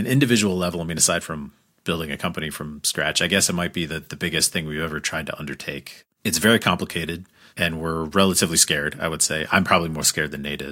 individual level, I mean aside from building a company from scratch, I guess it might be the, the biggest thing we've ever tried to undertake. It's very complicated and we're relatively scared, I would say. I'm probably more scared than Nate